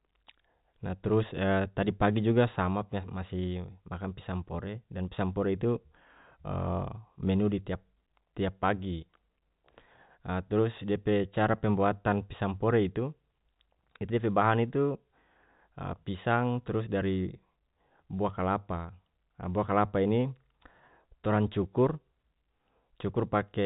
Nah trus tadi pagi juga sama masih makan pisang pore dan pisang pore itu menu di tiap-tiap pagi ah trus dia pe cara pembuatan pisang pore itu-itu dia pe bahan itu pisang trus dari buah kalapa ah buah kalapa ini torang cukur-cukur pake